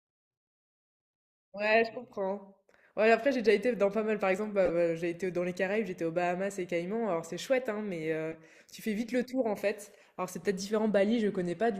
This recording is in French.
Ouais, je comprends. Ouais, après, j'ai déjà été dans pas mal, par exemple, bah, bah, j'ai été dans les Caraïbes, j'étais aux Bahamas et Caïmans. Alors, c'est chouette, hein, mais euh, tu fais vite le tour, en fait. Alors, c'est peut-être différent, Bali, je connais pas, du